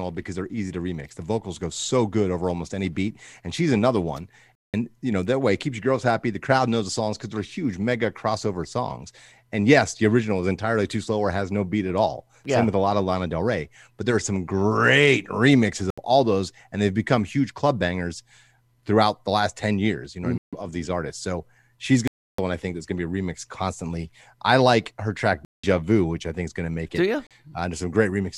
because they're easy to remix. The vocals go so good over almost any beat, and she's another one. And you know that way it keeps your girls happy. The crowd knows the songs because they're huge, mega crossover songs. And yes, the original is entirely too slow or has no beat at all. Yeah. Same with a lot of Lana Del Rey. But there are some great remixes all those, and they've become huge club bangers throughout the last 10 years, you know mm-hmm. what I mm-hmm. of, of these artists. So she's going one I think that's going to be remixed constantly. I like her track Deja Vu, which I think is going to make it. Do you? Uh, there's some great remixes